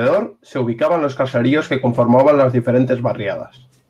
alrededor, se ubicaban los caseríos que conformaban las diferentes barriadas.